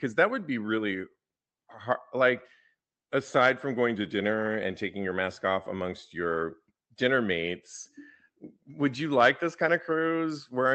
because that would be really hard. Like, aside from going to dinner and taking your mask off amongst your dinner mates, would you like this kind of cruise wearing